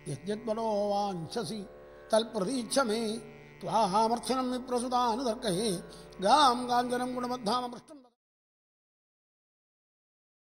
यद्यद्बलो वाञ्छसि तल्प्रतीच्छ मे ത്വാമർത്ഥനം വിപ്രസുതാനുതർക്കേ ഗാം കാഞ്ചനം ഗുണമദ്ധാമൃഷ്ടം പ്രധാനപേയം ഉതവാ വിപ്രകന്യാം